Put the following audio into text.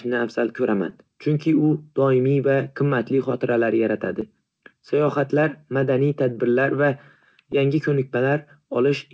afzal ko'raman, chunki u doimiy va qimmatli xotiralar yaratadi. Sayohatlar, madaniy tadbirlar va yangi ko'nikmalar olish